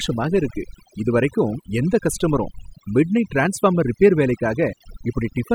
சந்தோஷமாக இருக்கு! இதுவரைக்கும் எந்த கஸ்டமரும் மிட்நைட் ட்ரான்ஸ்ஃபார்மர் ரிப்பேர் வேலைக்காக இப்படி டிஃபன்